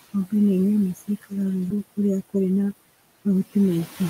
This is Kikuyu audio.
Ng'ombe nĩ nyamũ ciekaga wega kũrĩa kũrĩ na mahuti maingĩ.